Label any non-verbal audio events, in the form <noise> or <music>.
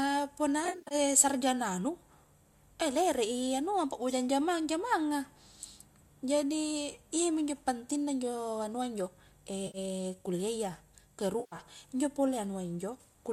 kah punna anre sarjananu eh lerei anua, pabboja jamang-jamanga, jadi iyamo njo pentingna njo anua njo <hesitation> kuliah iya, kerua injo pole anua njo,